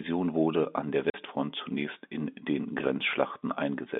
Division wurde an der Westfront zunächst in den Grenzschlachten eingesetzt.